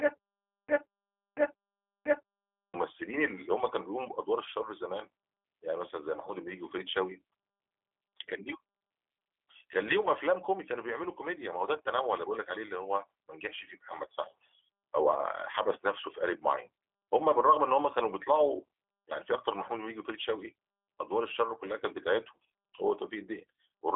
حاجات الممثلين اللي هم كانوا بيقوموا بادوار الشر زمان يعني مثلا زي محمود المليجي وفريد شوقي كان ليهم كان ليهم افلام كوميدي كانوا بيعملوا كوميديا ما هو ده التنوع اللي بقول لك عليه اللي هو ما نجحش فيه محمد سعد او حبس نفسه في قالب معين هم بالرغم ان هم كانوا بيطلعوا يعني في اكتر من محمود بيجي وفريد شوقي ادوار الشر كلها كانت بتاعتهم هو توفيق الدين